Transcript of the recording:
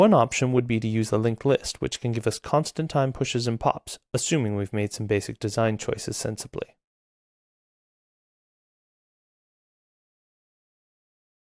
One option would be to use the linked list, which can give us constant time pushes and pops, assuming we've made some basic design choices sensibly.